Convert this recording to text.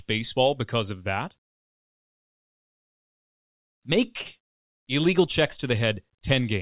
baseball because of that? Make illegal checks to the head 10